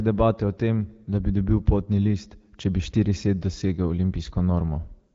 debate o tem, da bi dobil potni list, če bi štirised dosegel olimpijsko normo.